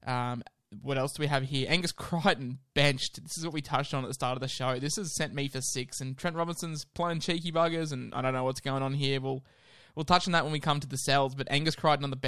Um, what else do we have here? Angus Crichton benched. This is what we touched on at the start of the show. This has sent me for six, and Trent Robinson's playing cheeky buggers, and I don't know what's going on here. We'll we'll touch on that when we come to the cells. But Angus Crichton on the